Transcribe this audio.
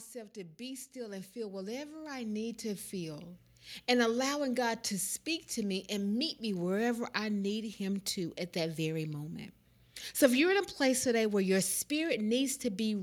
myself to be still and feel whatever I need to feel, and allowing God to speak to me and meet me wherever I need Him to at that very moment. So if you're in a place today where your spirit needs to be